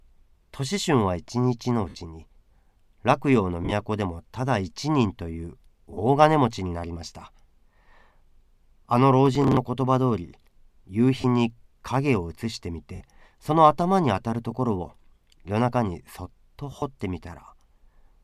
年春は一日のうちに洛陽の都でもただ一人という大金持ちになりましたあの老人の言葉通り夕日に影を映してみてその頭に当たるところを夜中にそっと掘ってみたら